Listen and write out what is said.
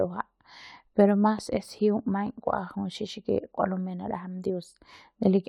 per mas es jiung maiñ kua jui se xiki kua lumei nadajam dios de